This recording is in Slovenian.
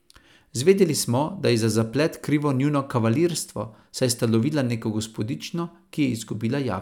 Zvedeli smo, da je za zaplet krivo njuno kavalirstvo, saj sta lovila neko gospodično, ki je izgubila